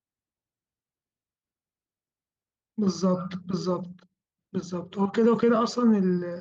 بالظبط بالظبط بالظبط هو كده وكده أصلا